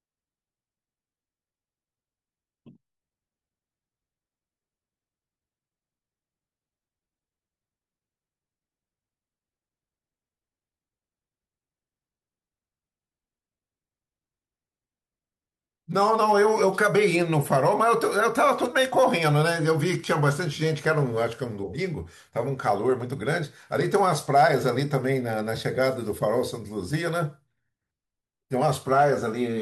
Não, não, eu, eu acabei indo no farol, mas eu, t- eu tava tudo meio correndo, né? Eu vi que tinha bastante gente, que era um, acho que era um domingo, tava um calor muito grande. Ali tem umas praias ali também na, na chegada do farol Santa Luzia, né? Tem umas praias ali,